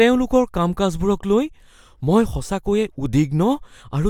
তেওঁলোকৰ কাম-কাজবোৰক লৈ মই সঁচাকৈয়ে উদ্বিগ্ন আৰু